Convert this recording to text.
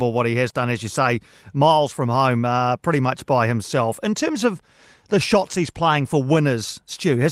what he has done, as you say, miles from home, uh, pretty much by himself. In terms of the shots he's playing for winners, Stu, has